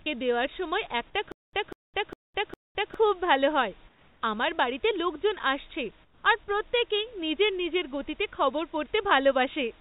দেওয়ার সময় একটা খুব ভালো হয়! আমার বাড়িতে লোকজন আসছে আর প্রত্যেকেই নিজের নিজের গতিতে খবর পড়তে ভালোবাসে।